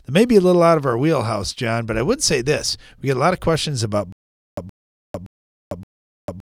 That may be a little out of our wheelhouse, John, but I would say this. We get a lot of questions about